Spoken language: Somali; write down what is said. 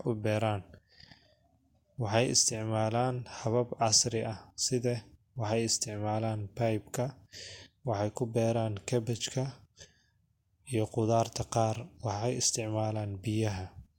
uberan wexey isticmalan habab casri ah sida wexey isticmalan bebka waxay kuberan kabajka iyo qudarta qar wexey isticmalan biyaha.